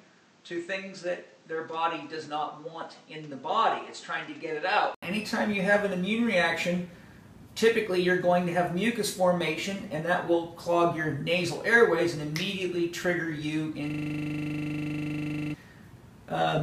to things that their body does not want in the body. It's trying to get it out. Anytime you have an immune reaction, typically you're going to have mucus formation and that will clog your nasal airways and immediately trigger you into Um,